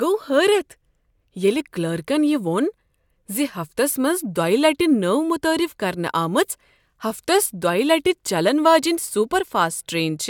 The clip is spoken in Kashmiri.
گوٚو حٲرتھ ییٚلہ کلرکن یہ ووٚن ز ہفتس منٛز دۄیہ لٹہ نٔو متعارف کرنہٕ آمٕژ ہفتس دویہ لٹہِ چلن واجیٚنۍ سُپر فاسٹ ٹرٛین چھےٚ